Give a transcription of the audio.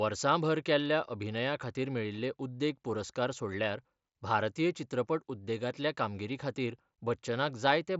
वर्सांभर केल्ल्या अभिनया खातीर मेळिल्ले उद्देग पुरस्कार सोडल्यार भारतीय चित्रपट उद्देगांतल्या कामगिरी खातीर बच्चनाक जायते